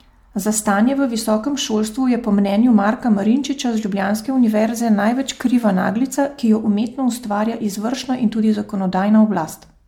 Za stanje v visokem šolstvu je po mnenju Marka Marinčiča z ljubljanske univerze največ kriva naglica, ki jo umetno ustvarja izvršna in tudi zakonodajna oblast.